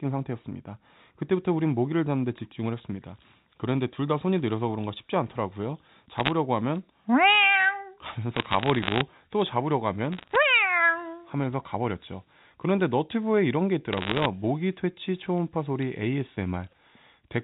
상태였습니다. 그때부터 우린 모기를 잡는데 집중을 했습니다. 그런데 둘 다 손이 느려서 그런가 쉽지 않더라고요. 잡으려고 하면 하면서 가버리고 또 잡으려고 하면 하면서 가버렸죠. 그런데 너튜브에 이런 게 있더라고요. 모기 퇴치 초음파 소리 ASMR.